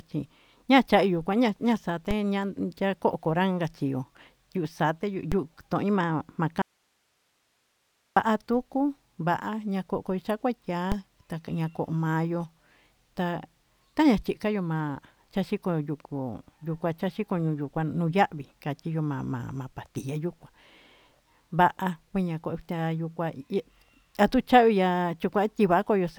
ñacha'i ñasate ñand+ chako'o kora +ngachio yu'u sate yu'u ta'i ma va'a tuku va'a na koo koyo chakuatya taña chi'kayo macha xiko ko yukua cha xikoñu nu ya'vi katyiyo ma pastilla yukua va'a kueña ko'yo ta yukua a tu cha'yo ya chaku'ya tyiva koyo